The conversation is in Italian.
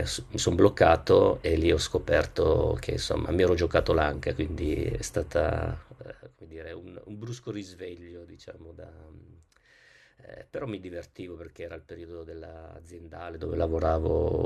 s- mi sono bloccato e lì ho scoperto che insomma mi ero giocato l'anca, quindi è stata eh, come dire, un, un brusco risveglio, diciamo, da, eh, però mi divertivo perché era il periodo dell'aziendale dove lavoravo